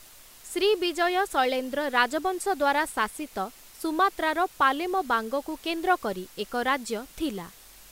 Srivijaya Sailendra ରାଜବଂଶ ଦ୍ୱାରା ଶାସିତ ସୁମାତ୍ରାର ପାଲେମବାଙ୍ଗକୁ କେନ୍ଦ୍ର କରି ଏକ ରାଜ୍ୟ ଥିଲା ।